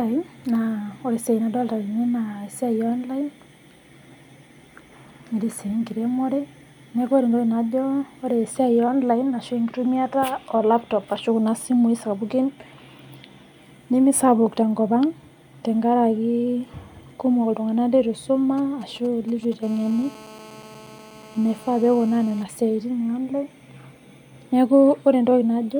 naa ,ore esiai nadolita tene naa esiai e online netii enkiremore ajo ore esiai e online arashu enkiremore e laputop ashu kuna simui sapukin nemesapuk te nkopang tengaraki ekumok iltungana leitu eisuma ashu leitu eiteng'eni eneifaa teneikunaa nena siatin e online neaku ore entoki najo